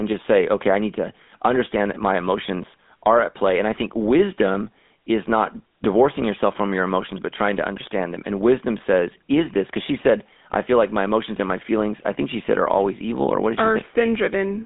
and just say, okay, I need to understand that my emotions are at play. And I think wisdom is not divorcing yourself from your emotions, but trying to understand them. And wisdom says, is this? Because she said, I feel like my emotions and my feelings, I think she said, are always evil, or what did she are say? Are sin driven,